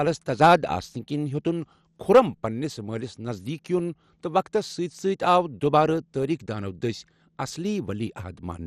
کالس تضاد آسنہٕ کِنۍ ہیوٚتن خُرم پنٛنِس مٲلِس نزدیٖک یُن، تہٕ وقتس سۭتۍ سۭتۍ آو دوٚبارٕ تٲریٖخ دانو دٔسۍ اصلی ولی عہد مانٛنہٕ۔